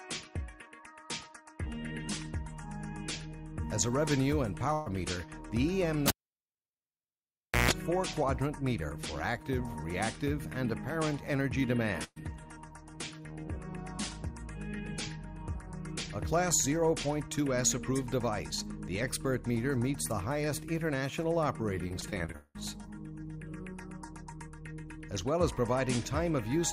As a revenue and power meter, the EM920 four-quadrant meter for active, reactive, and apparent energy demand. A Class 0.2S approved device, the eXpertmeter meets the highest international operating standards. As well as providing time of use